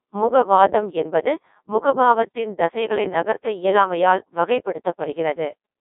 முக வாதம் என்பது முகபாவத்தின் தசைகளை நகர்த்த இயலாமையால் வகைப்படுத்தப்படுகிறது.